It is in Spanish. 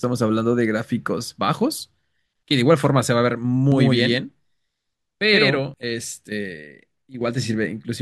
estamos hablando de gráficos bajos, que de igual forma se va a ver muy bien, pero este igual te sirve, inclusive